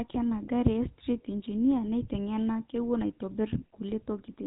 ena gari Street Engineer neitengena kewon aitobir kulie tokitin.